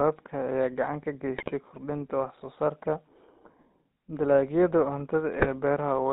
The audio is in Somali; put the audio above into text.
waraabka ayaa gacan ka geysta kordhinta wax soo saarka dalagyada cuntada ee beeraha